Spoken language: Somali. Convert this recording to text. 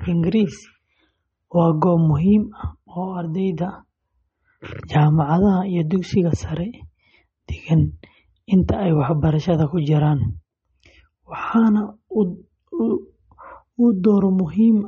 Ingiriisi, waa goob muhiim ah oo ay ardayda jaamacadaha iyo dugsiyada sare degaan inta ay waxbarashada ku jiraan, waxaana uu door muhiim